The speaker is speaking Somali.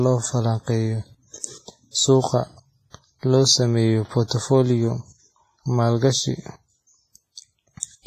loo falanqeeyo suuqa, loo sameeyo portfolio maalgashi,